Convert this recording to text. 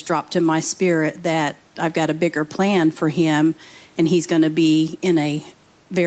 dropped in my spirit that I've got a bigger plan for him and he's going to be in a very